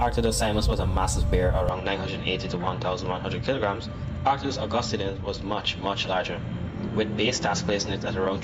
Arctodus simus was a massive bear around 980 to 1100 kilograms, Arctos angustidens was much, much larger with base task placing it at around